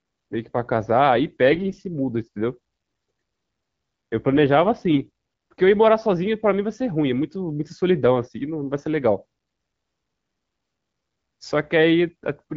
meio que pra casar, aí pega e se muda, entendeu? Eu planejava assim, porque eu ir morar sozinho pra mim vai ser ruim, é muito muita solidão assim, não vai ser legal. Só que aí a- por